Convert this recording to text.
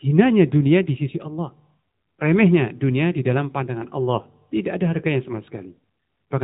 hinanya dunia di sisi Allah. Remehnya dunia di dalam pandangan Allah. Tidak ada harganya sama sekali. Bahkan